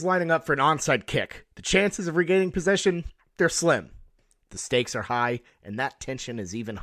lining up for an onside kick. The chances of regaining possession they're slim. The stakes are high, and that tension is even